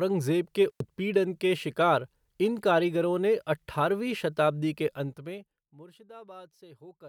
औरंगज़ेब के उत्पीड़न के शिकार इन कारीगरों ने अठ्ठारवीं शताब्दी के अंत में मुर्शीदाबाद से होकर